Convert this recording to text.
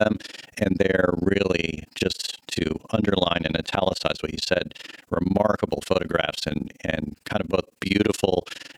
them and they're really just to underline and italicize what you said remarkable photographs and and kind of both beautiful